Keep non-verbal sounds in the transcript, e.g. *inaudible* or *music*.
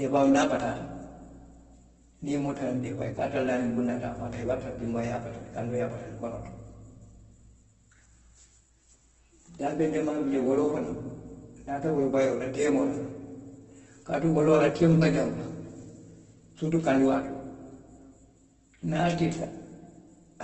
deefuwaa niŋ a bataata *unintelligible* niŋ i muruuta naŋ jee, deefuwaa i ka a tara laariŋ bundaa la a faata wo ye a tara dinbaa ye a bataandi, kandoo ye a bataandi *unintelligible* daafeŋ jamaa bi jee, woloo fanaŋ i taata wolo bayoo la deemoo loŋ, kaatu woloo la tio buka janfa sirituu kandi waatoo niŋ a tiita